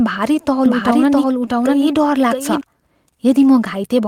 भारी तौल उठाउन निकै डर लाग्छ। यदि म घाइते